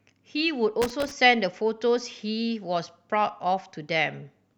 he would also send the photos he was proud of to them